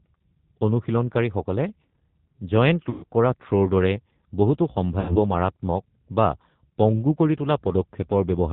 অনুশীলনকাৰীসকলে joint lock কৰা থ্ৰ’ৰ দৰে বহুতো সম্ভাৱ্য মাৰাত্মক বা পংগু কৰি তোলা পদক্ষেপৰ